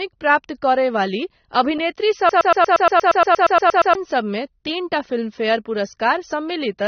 प्राप्त करय वाली अभिनेत्री सबमे सम्मानसबमे तीनटा फिल्मफेयर पुरस्कार सम्मिलत